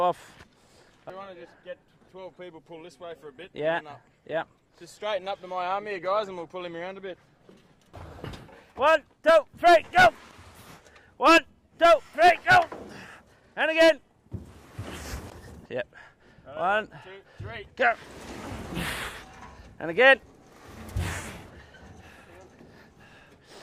off. You want to just get 12 people pull this way for a bit? Yeah. Uh, yeah. Just straighten up to my arm here, guys, and we'll pull him around a bit. One, two, three, go! One, two, three, go! And again. Yep. One, two, three, go. And again.